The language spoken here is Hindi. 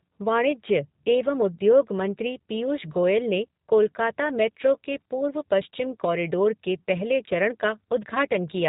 वाणिज्य एवं उद्योग मंत्री पीयूष गोयल ने कोलकाता मेट्रो के पूर्व पश्चिम कॅारिडोर के पहले चरण का उद्धाटन किया।